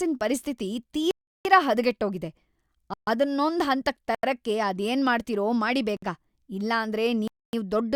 ಪರಿಸ್ಥಿತಿ ತೀರಾ ಹದಗೆಟ್ಟೋಗಿದೆ! ಅದನ್ನೊಂದ್‌ ಹಂತಕ್‌ ತರಕ್ಕೆ ಅದೇನ್‌ ಮಾಡ್ತೀರೋ ಮಾಡಿ ಬೇಗ, ಇಲ್ಲಾಂದ್ರೆ ನೀವು ದೊಡ್ಡ್